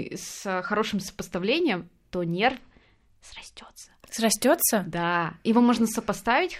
с хорошим сопоставлением, то нерв срастется. Срастется? Да. Его можно сопоставить